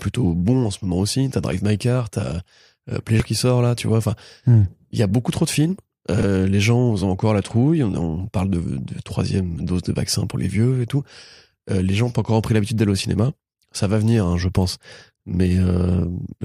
plutôt bon en ce moment aussi. T'as Drive My Car, t'as euh, Pleasure qui sort là, tu vois. Enfin, hmm. il y a beaucoup trop de films. Euh, les gens ont encore la trouille. On, parle de, troisième dose de vaccin pour les vieux et tout. les gens n'ont pas encore pris l'habitude d'aller au cinéma. Ça va venir, hein, je pense. Mais